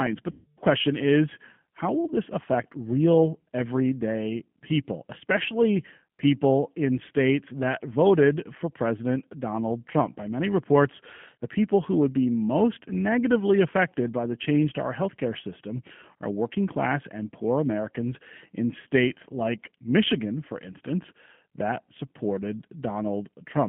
But question is how will this affect real everyday people, especially people in states that voted for President Donald Trump. By many reports, the people who would be most negatively affected by the change to our healthcare system are working class and poor Americans in states like Michigan, for instance, that supported Donald Trump.